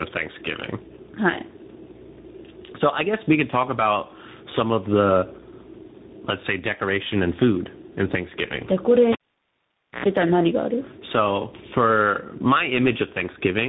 of Thanksgiving. はい。So I guess we could talk about some of the, let's say, decoration and food in Thanksgiving. Decoration. て言ったら何がある So for my image of Thanksgiving